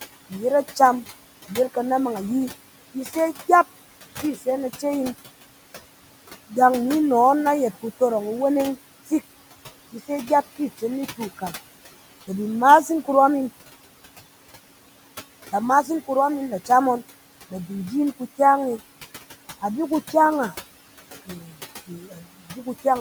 ki yet acam kɛ kanamang ayi, i se gyat ki i sɛ yin ace yin dan ni nɔ yin ayɛt kutɔrɔng kuweneng tsik, i se gyat ki i tsees yin nitu kan, da bin maas yin kurɔm yin, da maas yin kurɔm yin na cam ngɔn, da bin di yin kukyang e. A bi kukyang a? Kɛ a- se kukyang